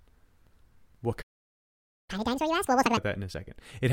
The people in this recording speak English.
What kind of dinosaur, you ask? Well, we'll talk about that in a second. It